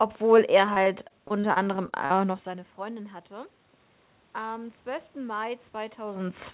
obwohl er halt unter anderem auch noch seine Freundin hatte. Am 12. Mai 2002,